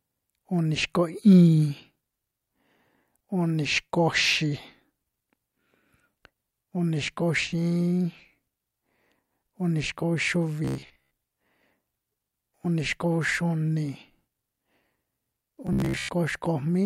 Uni xiko i'in, uni xiko uxi, uni xiko uxi iin, uni xiko uxiuvi, uni xiko uxiuni, uni xiko uxi komi,